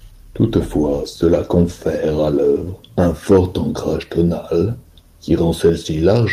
Toutefois, cela confère à l'œuvre un fort ancrage tonal qui rend celle-ci largement